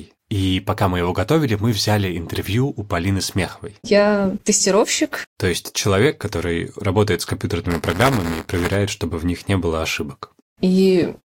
И пока мы его готовили, мы взяли интервью у Полины Смеховой. Я тестировщик. То есть человек, который работает с компьютерными программами и проверяет, чтобы в них не было ошибок. И